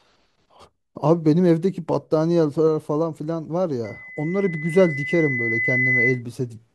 Abi benim evdeki battaniyeler falan filan var ya onları bir güzel dikerim böyle kendime elbise